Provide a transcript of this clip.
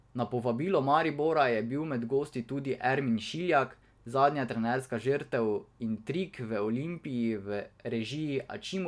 Na povabilo Maribora je bil med gosti tudi Ermin Šiljak, zadnja trenerska žrtev intrig v Olimpiji v režiji